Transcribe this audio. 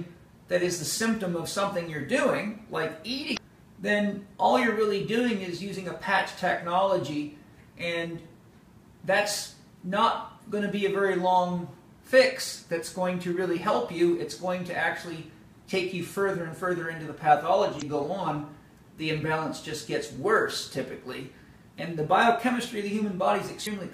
that is the symptom of something you're doing, like eating then all you're really doing is using a patch technology, and that's not going to be a very long fix that's going to really help you. It's going to actually take you further and further into the pathology go on, the imbalance just gets worse typically. And the biochemistry of the human body is extremely